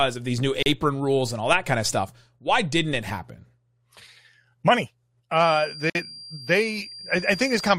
of these new apron rules and all that kind of stuff. Why didn't it happen? Money. Uh, they, they I, I think it's